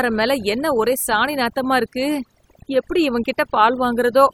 காரன் மேல என்ன ஒரே சாணி நாத்தமா இருக்கு, எப்படி இவங்கிட்ட பால் வாங்கறதோ.